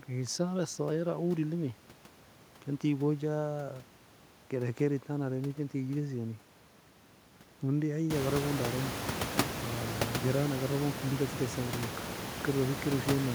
قيثارة صغيرة عود elemi ken teagoja kaireka kairy entan adri ken teageis yani onday اي agar gon daron gera agar gon kolikachi kesa wer wer ka hikr ushenan